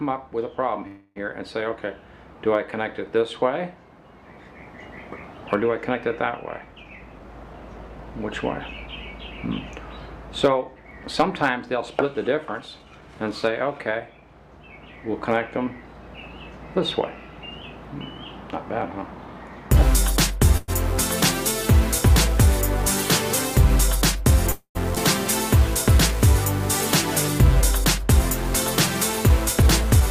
up with a problem here and say, okay, do I connect it this way, or do I connect it that way? Which way? Hmm. So sometimes they'll split the difference and say, okay, we'll connect them this way. Hmm. Not bad, huh?